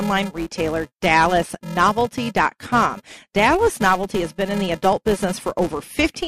online retailer DallasNovelty.com. Dallas Novelty has been in the adult business for over 15